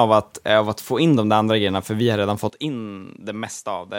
av att, eh, av att få in de där andra grejerna, för vi har redan fått in det mesta av det.